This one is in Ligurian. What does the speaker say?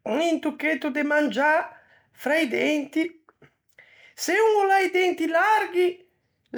un tocchetto de mangiâ fra i denti. Se un o l'à i denti larghi, l'é